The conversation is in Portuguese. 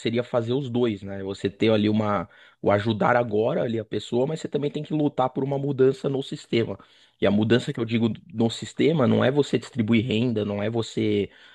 seria fazer os dois, né? Você ter ali uma, o ajudar agora ali a pessoa, mas você também tem que lutar por uma mudança no sistema. E a mudança que eu digo no sistema não é você distribuir renda, não é você.